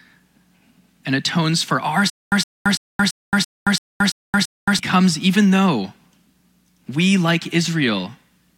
and atones for our comes even though we, like Israel,